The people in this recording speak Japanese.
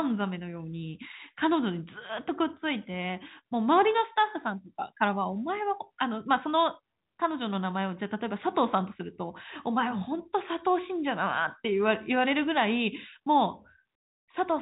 ザメのように、彼女にずっとくっついて、もう周りのスタッフさんとかからは、お前は、あの、まあ、その彼女の名前をじゃあ例えば佐藤さんとすると「お前ほんと佐藤信者だな」って言われるぐらいもう佐藤